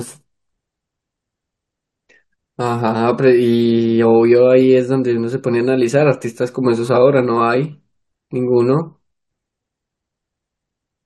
Ajá, pre- y obvio ahí es donde uno se pone a analizar artistas como esos ahora, no hay ninguno.